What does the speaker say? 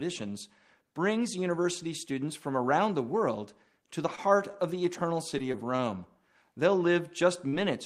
Traditions, brings university students from around the world to the heart of the eternal city of Rome. They'll live just minutes